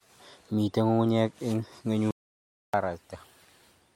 Mito ng'ung'unyek eng' ng'wengut araraita